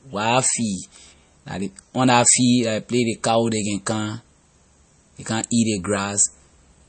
wide field la lay on la field la ley place ley cow neh can come ley come eat ley grass